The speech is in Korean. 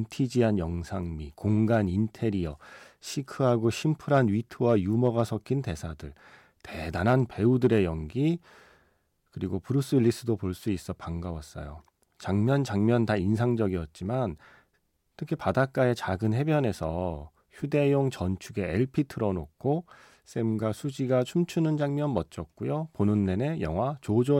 빈티지한 영상미, 공간 인테리어, 시크하고 심플한 위트와 유머가 섞인 대사들, 대단한 배우들의 연기, 그리고 브루스 윌리스도 볼 수 있어 반가웠어요. 장면 장면 다 인상적이었지만 특히 바닷가의 작은 해변에서 휴대용 전축에 LP 틀어놓고 샘과 수지가 춤추는 장면 멋졌고요. 보는 내내 영화 조조